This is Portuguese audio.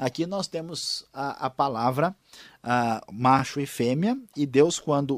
Aqui nós temos a, a palavra a, macho e fêmea, e Deus, quando